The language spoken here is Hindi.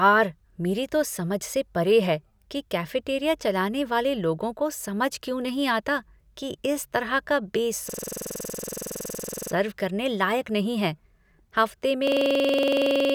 यार, मेरी तो समझ से परे है कि कैफेटेरिया चलाने वाले लोगों को समझ क्यों नहीं आता कि इस तरह का बेस्वाद सर्व करने लायक नहीं है। हफ्ते में